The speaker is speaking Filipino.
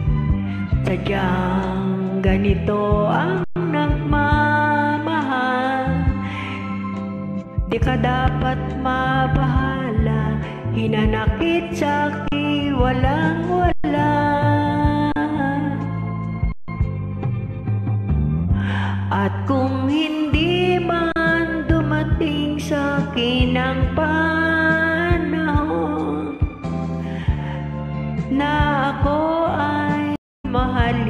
Sadyang ganito ang na ka dapat mabahala Hinanakit sa'ki walang wala At kung hindi man dumating sa'kin ang panahon Na ako ay